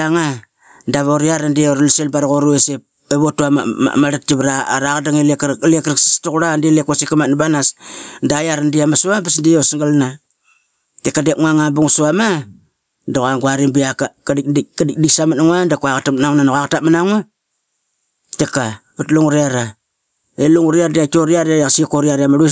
ianga a davut iara di uralsi barak uruvis ip utua ma rlatqi pra qatadang I lep tasqurla di lep quasik qa matna banas. Da iara di ama suambas di us galna tkiqa di ngungang a ba ngua suam a du qa guari biak qa ditdit samat ngua da qua qa taqmat na ngua nana qua qa tap mana ngua tkiqa pat lungrera. I lungrera di qatki uriara I saiyi, qa uriara ma rluis